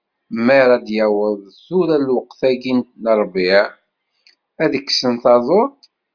Mi ara d-yaweḍ tura lweqt-ayi n rrbiɛ, ad d-kksen taḍuṭ,